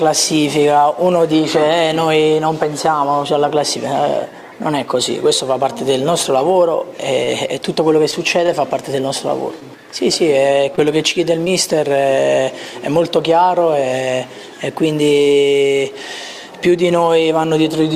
classifica, uno dice eh, noi non pensiamo cioè, alla cioè, classifica eh, non è così, questo fa parte del nostro lavoro e, e tutto quello che succede fa parte del nostro lavoro. Sì, sì, è quello che ci chiede il mister è, è molto chiaro e, e quindi più di noi vanno dietro di